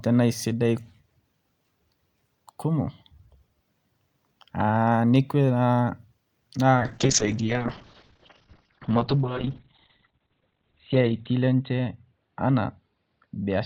itenaii sidai kumok naa kesaidia metubulai esiaitin lenche enaa